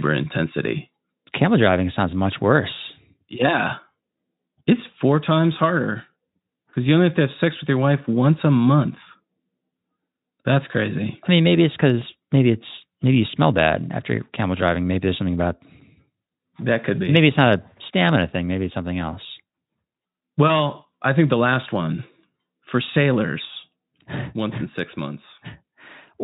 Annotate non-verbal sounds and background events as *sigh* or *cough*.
intensity camel driving sounds much worse. Yeah. It's four times harder because you only have to have sex with your wife once a month. That's crazy. I mean, maybe it's because maybe it's maybe you smell bad after camel driving. Maybe there's something about that could be. Maybe it's not a stamina thing. Maybe it's something else. Well, I think the last one for sailors, *laughs* once in six months.